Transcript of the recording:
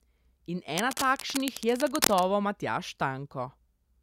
In ena takšnih je zagotovo Matjaž Tanko.